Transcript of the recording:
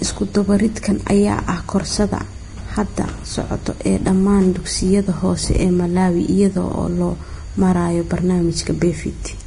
isku-dubaridkan ayaa ah koorsada hadda socota ee dhammaan dugsiyada hoose ee Malawi iyada oo loo marayo barnaamijka BEFIT.